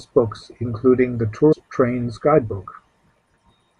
books, including the "Tourist Trains Guidebook".